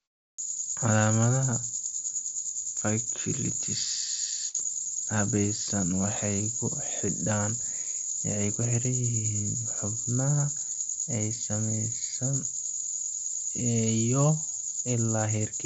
Calaamadaha vasculitis habaysan waxay ku xidhan yihiin xubnaha ay saameeyeen iyo ilaa heerkee.